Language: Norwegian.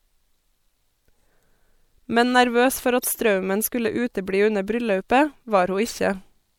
Men nervøs for at straumen skulle utebli under bryllaupet , var ho ikkje.